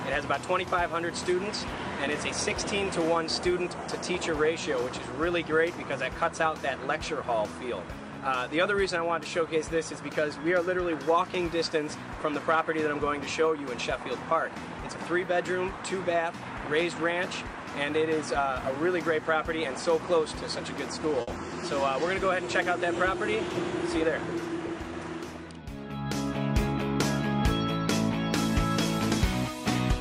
has about 2,500 students, and it's a 16 to 1 student to teacher ratio, which is really great because that cuts out that lecture hall feel. Uh, the other reason I wanted to showcase this is because we are literally walking distance from the property that I'm going to show you in Sheffield Park. It's a three bedroom, two bath, raised ranch, and it is uh, a really great property and so close to such a good school. So uh, we're gonna go ahead and check out that property. See you there.